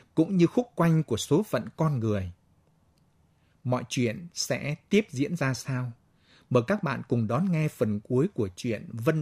cũng như khúc quanh của số phận con người. Mọi chuyện sẽ tiếp diễn ra sao? Mời các bạn cùng đón nghe phần cuối của chuyện Vân